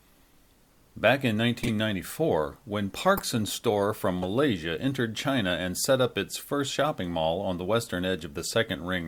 Back in 1994, when Parkson store from Malaysia entered China and set up its first shopping mall on the western edge of the Second Ring